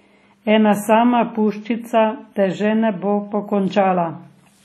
Ena sama puščica te že ne bo pokončala.